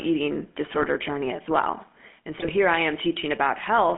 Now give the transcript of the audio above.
eating disorder journey as well and so here i am teaching about health